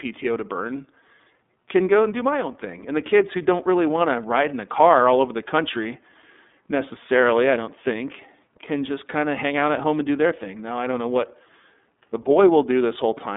PTO to burn can go and do my own thing. And the kids who don't really want to ride in a car all over the country necessarily, I don't think, can just kind of hang out at home and do their thing. Now, I don't know what the boy will do this whole time.